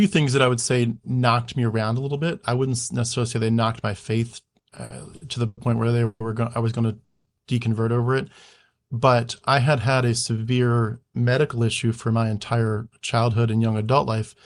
things that i would say knocked me around a little bit i wouldn't necessarily say they knocked my faith uh, to the point where they were i was going to deconvert over it but I had had a severe medical issue for my entire childhood and young adult life,